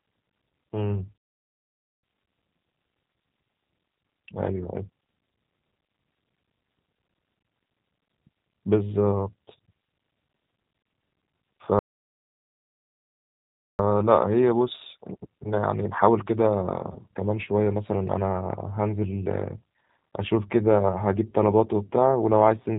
مم. ايوه ايوه بالظبط فلا هي بص ن- يعني نحاول كده كمان شويه مثلا انا هنزل اشوف كده هجيب طلبات وبتاع ولو عايز تنزل